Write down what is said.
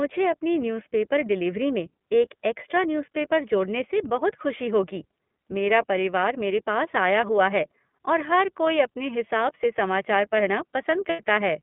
मुझे अपनी newspaper delivery में एक एक्स्ट्रा न्यूज पेपर जोड़ने से बहुत खुशी होगी! मेरा परिवार मेरे पास आया हुआ है और हर कोई अपने हिसाब से समाचार पढ़ना पसंद करता है।